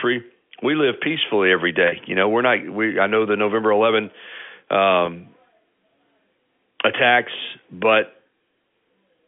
we live peacefully every day. You know, we're not, we, I know the November 11 um, attacks, but,